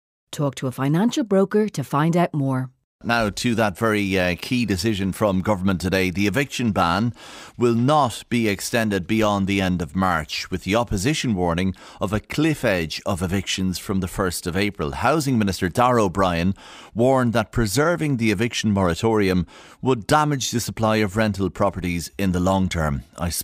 Talk to a financial broker to find out more. Now, to that very uh, key decision from government today, the eviction ban will not be extended beyond the end of March, with the opposition warning of a cliff edge of evictions from the 1st of April. Housing Minister Darragh O'Brien warned that preserving the eviction moratorium would damage the supply of rental properties in the long term. I